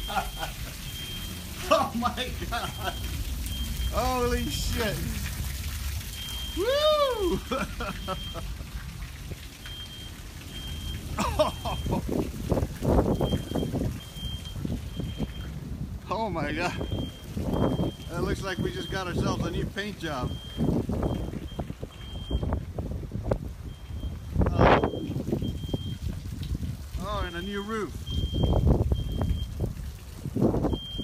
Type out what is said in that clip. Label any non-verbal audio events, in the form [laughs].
god. Oh my god. Holy shit. Woo! [laughs] oh. oh my god. It looks like we just got ourselves a new paint job. Oh, oh and a new roof.